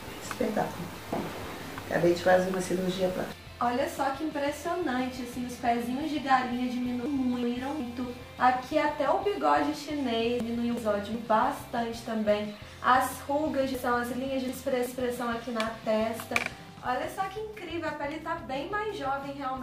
Espetáculo. Acabei de fazer uma cirurgia plástica. Olha só que impressionante, assim, os pezinhos de galinha diminuíram muito Aqui até o bigode chinês, ó, diminuiu bastante também. As rugas de expressão, as linhas de expressão aqui na testa. Olha só que incrível, a pele tá bem mais jovem realmente,